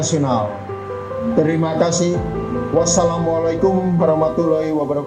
Nasional. Terima kasih. Wassalamualaikum warahmatullahi wabarakatuh.